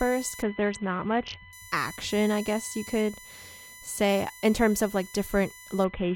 first because there's not much action, I guess you could say, in terms of like different locations,